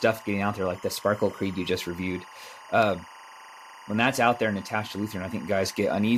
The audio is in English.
stuff getting out there, like the Sparkle Creed you just reviewed, uh, when that's out there and attached to Lutheran, I think guys get